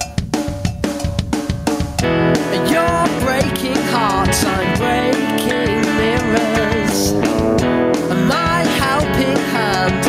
You're breaking hearts, I'm breaking mirrors. My helping hand